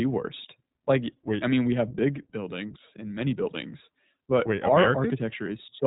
worst. Like, wait, I mean, we have big buildings and many buildings, but wait, our architecture is